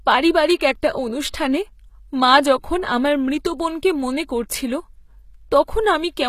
পারিবারিক একটা অনুষ্ঠানে মা যখন আমার মৃত বোনকে মনে করছিল, তখন আমি